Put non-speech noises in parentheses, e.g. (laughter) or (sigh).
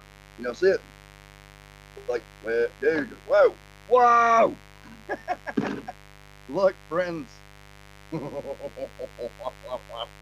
You know, sit. Like, well, dude, whoa, whoa. (laughs) Look, friends. (laughs) That's